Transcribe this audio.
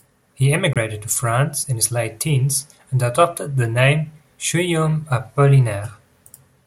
He emigrated to France in his late teens and adopted the name Guillaume Apollinaire.